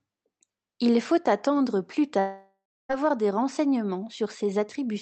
Il faut attendre Plutarque avoir des renseignements sur ses attributions.